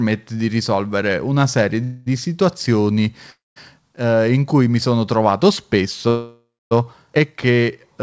permette di risolvere una serie di situazioni eh, in cui mi sono trovato spesso e che